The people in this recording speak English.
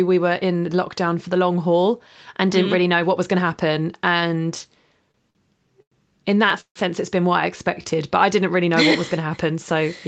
we were in lockdown for the long haul and didn't mm. really know what was going to happen. And in that sense, it's been what I expected, but I didn't really know what was going to happen. So